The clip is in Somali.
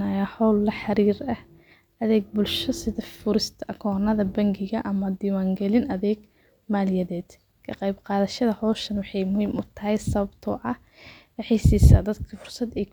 howl laxirira adega bulsho sida furista akonada bangiga ama diwan galin adhee maliyaded kaqey qadashada howshan wexey muhiim utahay sawabto ah wexey sisa dadka fursad